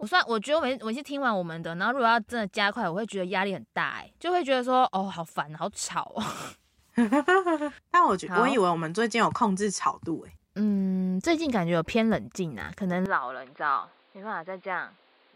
我算我觉得我我次听完我们的，然后如果要真的加快，我会觉得压力很大，哎，就会觉得说哦好烦，好吵。哦。但我觉得我以为我们最近有控制吵度哎。嗯，最近感觉有偏冷静啊，可能老了，你知道，没办法再这样。